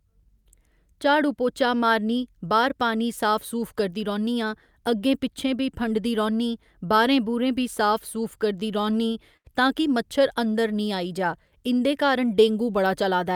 झाड़ू पोचा मारनी बाहर पानी साफ सूफ करदी रौह्‍‌नियां अग्गें पिच्छें बी फंडदी रौह्‌नियां बाहरें बूहरें बी साफ सूफ करदी रौह्‌नी तां कि मच्छर अंदर नी आई जा इं'दे कारण डेंगू बड़ा चला दा